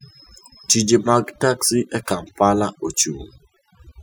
Tije mag taksi e Kampala ochung.